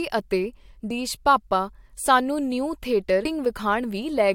ਅਤੇ ਜਗਦੀਸ਼ ਭਾਪਾ ਸਾਨੂੰ ਨਿਊ ਥੇਟਰ ਸ਼ੂਟਿੰਗ ਵਿਖਾਣ ਵੀ ਲੈ